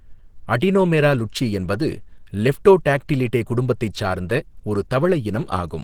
Adenomera லுட்சி என்பது லெப்டோடேக்டிலிடே குடும்பத்தைச் சாா்ந்த ஓா் தவளை இனம் ஆகும்.